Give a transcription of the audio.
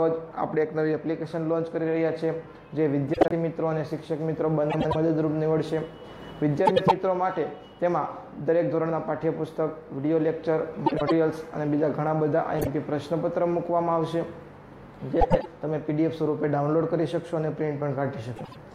રોજ આપણે એક નવી એપ્લિકેશન લોન્ચ કરી રહ્યા છે જે વિદ્યાર્થી મિત્રો અને શિક્ષક મિત્રો બંનેને મદદરૂપ નીવડશે વિદ્યાર્થી મિત્રો માટે તેમાં દરેક ધોરણના પાઠ્યપુસ્તક વિડીયો લેક્ચર મટીરિયલ્સ અને બીજા ઘણા બધા આઈએમપી પ્રશ્નપત્ર મૂકવામાં આવશે જે તમે પીડીએફ સ્વરૂપે ડાઉનલોડ કરી શકશો અને પ્રિન્ટ પણ કાઢી શકશો